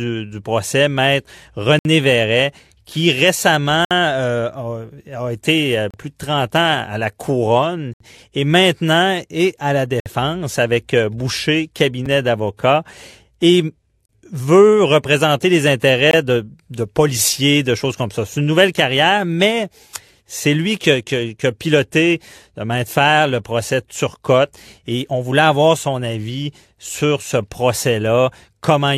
du, du, procès, maître René Verret, qui récemment euh, a, été euh, plus de 30 ans à la couronne et maintenant est à la défense avec euh, Boucher, cabinet d'avocats, et veut représenter les intérêts de, policiers, de choses comme ça. C'est une nouvelle carrière, mais c'est lui qui a, piloté de main de fer le procès de Turcotte et on voulait avoir son avis sur ce procès-là, comment